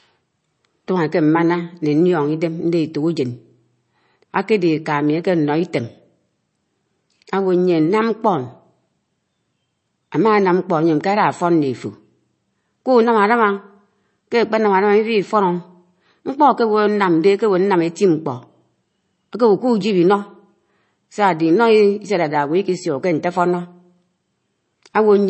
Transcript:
ńto̱ho̱ éke ḿana ńe nlío̱no̱ ídem ñde éto̱kejen àkede ékami, ákeno Item áwo̱ ńyien ñam ñkpo̱m, ámanam ñkpo, áyem k̄e ña fo̱n ñne áfo̱, kùnam àlam, ké ákpe, ñam álam íwi Ifo̱n ñkpo̱, ákewo̱ ñnam dé, ákewo̱ ñnam ḿme, éti ñkpo̱, akewo̱ kùjip íno, sa ádehe̱ íno̱ Isélade̱ ágwo̱ Iḱisuk kè ñteto̱no̱ áwo̱